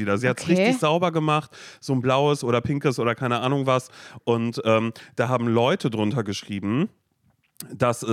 wieder. Sie hat es okay. richtig sauber gemacht, so ein blaues oder pinkes oder keine Ahnung was. Und ähm, da haben Leute drunter geschrieben, dass